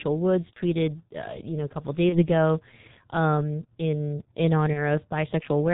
Woods tweeted, uh, you know, a couple days ago, um, in in honor of Bisexual